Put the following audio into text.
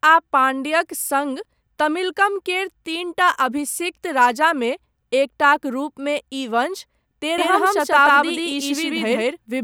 आ पाण्ड्यक सङ्ग तमिलकम केर तीनटा अभिसिक्त राजामे, एकटाक रूपमे ई वंश, तेरहम शताब्दी ईस्वी धरि